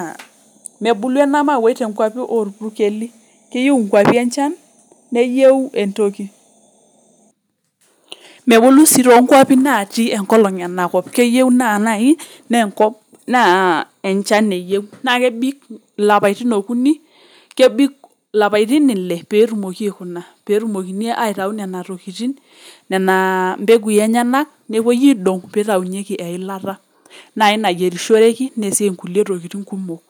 menulu enamauai tonkwapi orpureli keyieu nkeapi enchan neyieu, mebulu si to kwapi natii enkolong oleng keyieu nai na enchan eyieu nakebik lapaitin okuni kebik lapatin ile petumokini aitau nona tokitin nepuoi aidong pitaunyeki eilatanai nayierishoreki neasieki ntokitin kumok